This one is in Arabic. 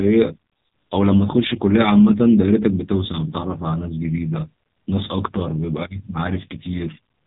الكليه او لما تخش الكليه عامه دايرتك بتوسع بتتعرف على ناس جديده ناس اكتر بيبقى ليك معارف كتير